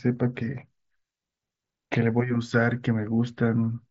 sepa que que le voy a usar, que me gustan,